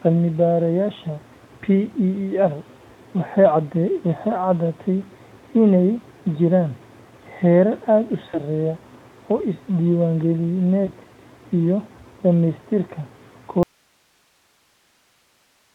cilmi-baarayaasha PEER, waxay caddaatay inay jiraan heerar aad u sarreeya oo is-diiwaangelineed iyo dhammaystirka